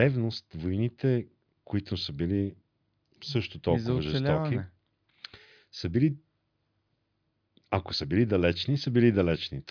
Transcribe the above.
древност войните, които са били също толкова жестоки, са били ако са били далечни, са били далечни.